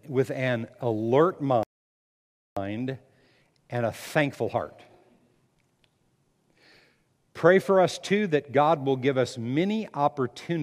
with an alert mind and a thankful heart. Pray for us too that God will give us many opportunities